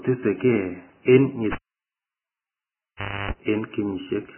kotese gee eng' eng' kenyishek.